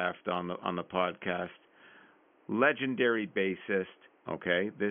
on the on the podcast, legendary bassist. Okay, this